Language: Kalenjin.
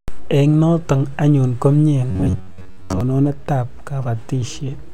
Eng' notok anyun ko mie ngweny tononet ab kabatishet